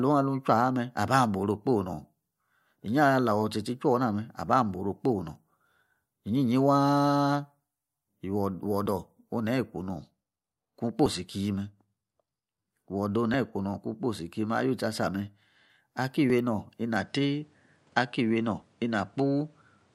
alon alung itchi a'yaa me. abaa oruo'kpoi nang. iyi ya aloor tsi tsi tchui ona me’ a ba bu oruo'kposi nang. inyi yi waa’ iwoiw odoor a'neyi ku nang kun kposi kii me wodor neyi kuu nong kung kposi ki me. yu'tsi asame. aki iwi einor ina tei. aki iweinor ina kpu